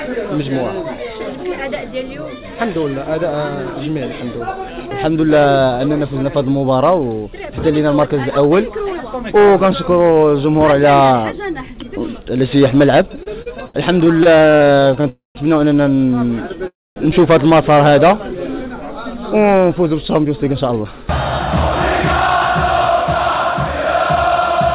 المجموعه آه، الحمد لله اداء آه، جميل الحمد لله الحمد لله اننا فزنا في هذه المباراه وحتى لينا المركز الاول وكنشكروا الجمهور على على سياح الملعب الحمد لله كنتمنى اننا نشوف هذا المسار هذا ونفوزوا بالشامبيونز ليغ ان شاء الله